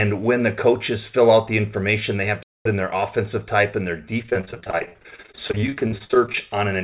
And when the coaches fill out the information, they have to in their offensive type and their defensive type. So you can search on an